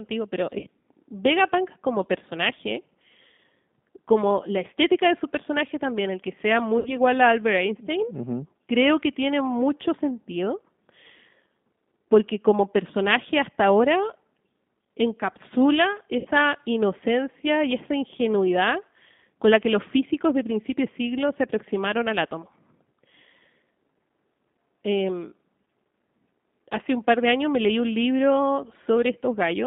contigo, pero Vegapunk como personaje como la estética de su personaje también, el que sea muy igual a Albert Einstein, creo que tiene mucho sentido, porque como personaje hasta ahora encapsula esa inocencia y esa ingenuidad con la que los físicos de principio de siglo se aproximaron al átomo. Em, hace un par de años me leí un libro sobre estos gallos